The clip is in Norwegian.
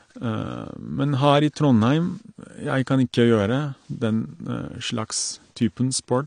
Men her i Trondheim, jeg kan ikke gjøre den slags typen sport.